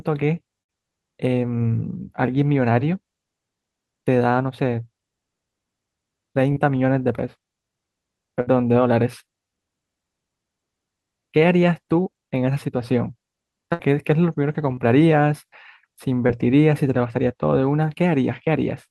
que em, alguien millonario te da, no sé, 30 millones de pesos, perdón, de dólares. ¿Qué harías tú en esa situación? O sea, ¿qué, qué es lo primero que comprarías? ¿Si invertirías? ¿Si te lo gastarías todo de una? ¿Qué harías? ¿Qué harías?